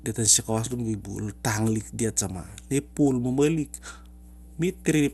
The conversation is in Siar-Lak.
Diat nisai kawas len buibui, na ep phol malik, ol tank ilk diat sah mah. Me't reh